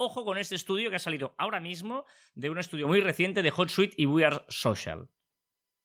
ojo con este estudio que ha salido ahora mismo de un estudio muy reciente de Hot Suite y We Are Social.